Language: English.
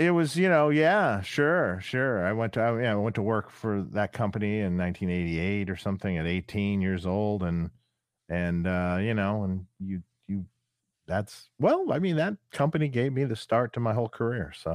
was you know yeah sure sure I went to I, yeah I went to work for that company in 1988 or something at 18 years old and and uh, you know and you you that's well I mean that company gave me the start to my whole career so